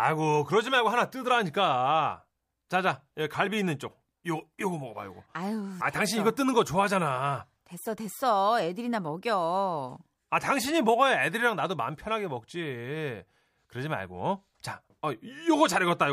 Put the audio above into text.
아이고, 그러지 말고 하나 뜯으라니까. 자자, 갈비 있는 쪽. 요 요거 먹어봐 요거. 아유. 아 됐어. 당신 이거 뜨는 거 좋아하잖아. 됐어 됐어 애들이나 먹여. 아 당신이 먹어야 애들이랑 나도 마음 편하게 먹지. 그러지 말고 자, 어 요거 잘 익었다